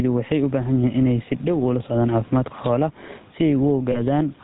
waxay u baahan yihiin inay si dhow ula socdaan caafimaadka xoolaha si ay u ogaadaan